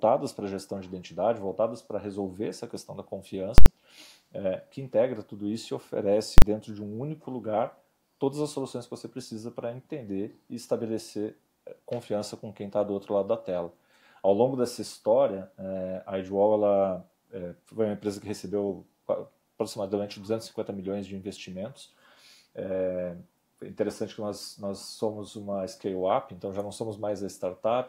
voltadas para a gestão de identidade, voltadas para resolver essa questão da confiança, é, que integra tudo isso e oferece dentro de um único lugar todas as soluções que você precisa para entender e estabelecer é, confiança com quem está do outro lado da tela. Ao longo dessa história, é, a Idwall ela, é, foi uma empresa que recebeu aproximadamente 250 milhões de investimentos. É, interessante que nós, nós somos uma scale-up, então já não somos mais a startup,